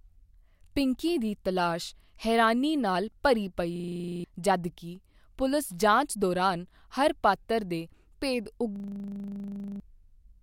ਪਿੰਕੀ ਦੀ ਤਲਾਸ਼ ਹੈਰਾਨੀ ਨਾਲ ਭਰੀ ਪਈ ਜਦ ਕਿ ਪੁਲਿਸ ਜਾਂਚ ਦੌਰਾਨ ਹਰ ਪਾਤਰ ਦੇ ਭੇਦ ਉਘੜ